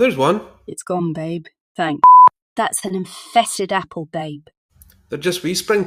there's one. It's gone, babe. Thanks. That's an infested apple, babe. They're just wee